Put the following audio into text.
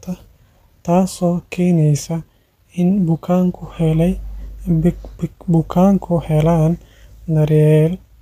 taas oo keeneysa in bukaanku helaan daryeel